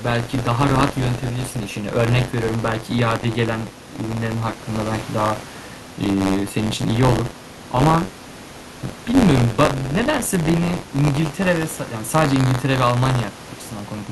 belki daha rahat yönetebilirsin işini. Örnek veriyorum belki iade gelen ürünlerin hakkında belki daha e, senin için iyi olur. Ama Bilmiyorum. Ba- nedense beni İngiltere ve sa- yani sadece İngiltere ve Almanya açısından